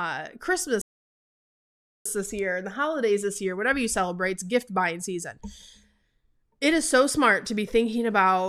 uh, Christmas this year and the holidays this year, whatever you celebrate, it's gift buying season. It is so smart to be thinking about